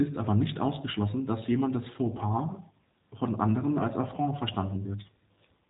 ist aber nicht ausgeschlossen, dass jemandes Fauxpas von anderen als Affront verstanden wird.